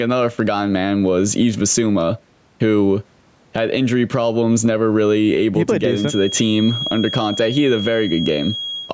another forgotten man was Yves Bissouma, who had injury problems, never really able to get decent. into the team under Conte. He had a very good game.